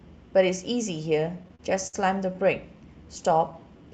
but is easy here just slam the brake stop